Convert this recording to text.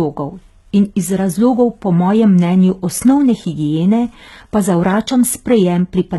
razlogov in iz razlogov po mojem mnenju osnovne higiene pa zavračam sprejem